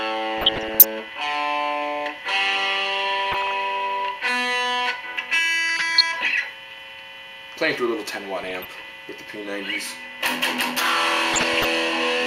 Playing through a little 10 watt amp with the P90s.